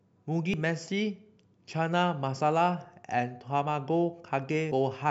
Mugi Meshi Chana Masala and Tamago Kake Gohan